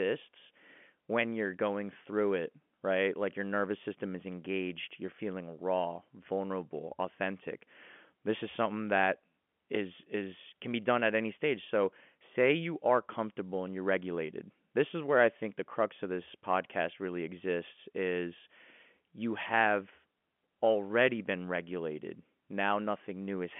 exists when you're going through it, right? Like your nervous system is engaged, you're feeling raw, vulnerable, authentic. This is something that is is can be done at any stage. So say you are comfortable and you're regulated. This is where I think the crux of this podcast really exists is you have already been regulated. Now nothing new is